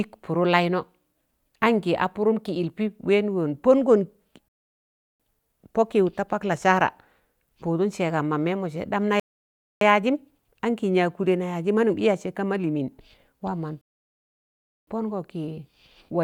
ịk pụrụ Lainọ ankị a pụrụm kịyịl pịp wẹẹngọ pọngọn pọ ki wụ ta pak Lasaara pọọdọn sẹẹgam ma mẹmọjẹ ɗam na yaaji ankị nyaag kụdẹ na yaajị ma nụm ịya sẹ ka ma Lịwịn waam mọn pọngọn kịị